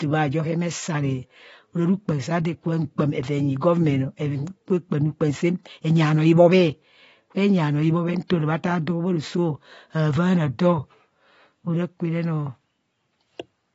etoma ajo hee me saree ora rukpan saa adoo kpaam evaa nyi government o, eku bhe kpaam rukpaam saam enyi bhanoo ibhobhe enyi bhanoo ibobhe habha vaana doo ora kwa re noo.